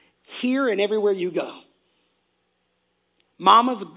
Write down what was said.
Here and everywhere you go. Mamas,